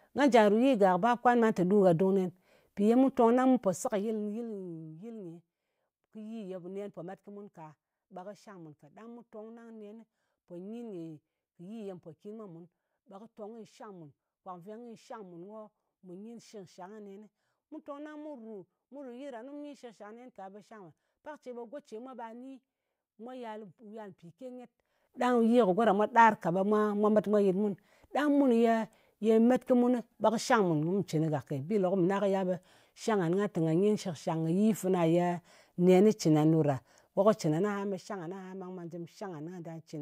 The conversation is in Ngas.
Nga jà ru yi gàk, bap, kwan, ɓà lɨ te ɗo ngha dung nen. Mpì ye mu tong ɗang mu po sekɨyɨl ngɨ yɨl nyi, kɨ yi ye nen po met kɨ mun ka, ɓe kɨ shang mùn ka. Ɗang mu tong ɗang nen po nyɨn kɨ yi ye mpòkin mwa mun, ɓe kɨ tong ko nyɨ shang mùn. Kwak nveng ko nyɨ shang mùn ko mù nyin shɨkshang nen. Mu tong ɗang mu ru, mu ru yi ɗa, ɗang mu nyin shɨkshang nen ka ɓe kɨ shang a? Pak ce mwa ɓa ni go ce mwa yal, yal mpìke nyet, ɗang yi kɨ go ɗa mwa ɗar ka, ɓe mwa mwa met mwa yɨt mun. Ɗang mun ye met kɨ mun, ɓe kɨ shang mùn kù cɨnɨ gàkke. Bi le ko mɨna kɨ yal ɓe shang ngan ka tè nga nyin shɨkshang kɨ yi fɨna ye nenni cɨn nàn ɗo ɗa. Ko kɨ cɨn ngan aha ɓe shang ngan aha bà nɗa cɨn